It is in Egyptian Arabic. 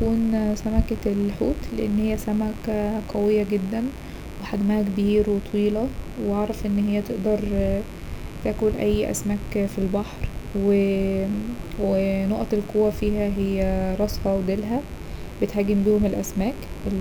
اكون سمكة الحوت لأن هي سمكة قوية جدا وحجمها كبير وطويلة واعرف ان هي تقدر تاكل اي أسماك في البحر و- و نقط القوة فيها رأسها وديلها بتهاجم بيهم الاسماك